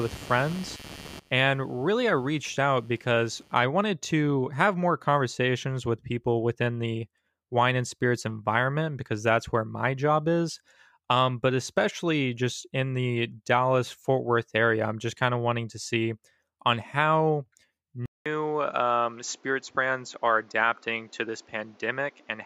with Friends. And really, I reached out because I wanted to have more conversations with people within the wine and spirits environment because that's where my job is. Um, but especially just in the Dallas Fort Worth area, I'm just kind of wanting to see on how new um, spirits brands are adapting to this pandemic and